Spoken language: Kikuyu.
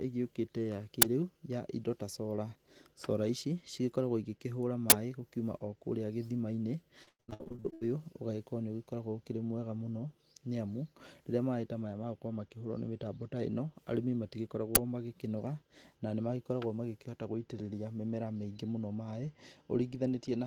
ĩgĩũkĩte ya kĩ rĩu ya indo ta solar. solar ici cigĩkoragwo cikĩhũra maĩ o kuma kurĩa gĩthima-inĩ. Na ũndũ ũyũ ũgagĩkorwo nĩũgĩkoragwo wĩ mwega mũno nĩ amu, rĩrĩa maĩ ta maya magũkorwo makĩhũrwo nĩ mĩtambo ta ĩno, arĩmi matigĩkoragwo magĩkĩnoga, na nĩ magĩkoragwo makĩhota gũitĩrĩria mĩmera mĩingĩ mũno maĩ, ũringithanĩtie na